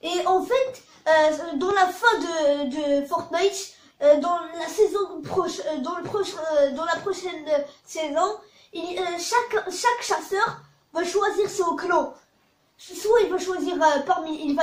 Et en fait, euh, dans la fin de, de Fortnite, euh, dans la saison proche, euh, dans le proche, euh, dans la prochaine saison, euh, chaque chaque chasseur va choisir son clan. Soit il va choisir parmi, il va